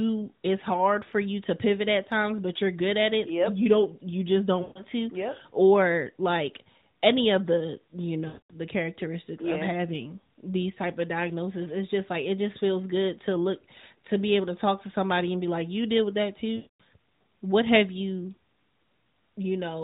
you it's hard for you to pivot at times, but you're good at it. Yep. You don't you just don't to. Yep. Or like any of the, you know, the characteristics yeah. of having these type of diagnoses it's just like it just feels good to look to be able to talk to somebody and be like you deal with that too what have you you know